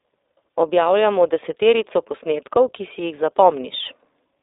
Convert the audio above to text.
Objavljamo deseterico posnetkov, ki si jih zapomniš.